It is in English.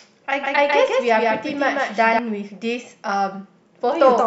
I I guess we are pretty much done with this um photo